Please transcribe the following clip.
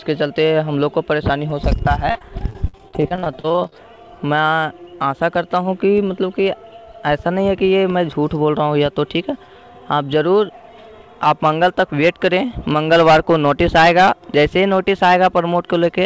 जिसके चलते हम लोग को परेशानी हो सकता है ठीक है ना तो मैं आशा करता हूँ कि मतलब कि ऐसा नहीं है कि ये मैं झूठ बोल रहा हूँ या तो ठीक है आप ज़रूर आप मंगल तक वेट करें मंगलवार को नोटिस आएगा जैसे ही नोटिस आएगा प्रमोट को लेके